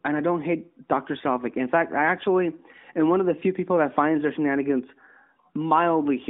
and I don't hate Doctor Selvig. In fact, I actually am one of the few people that finds their shenanigans mildly